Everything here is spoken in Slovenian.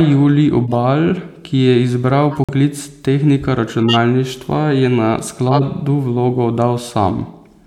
Julij Obal, ki je izbral poklic tehnika računalništva, je na skladu vlogo oddal sam.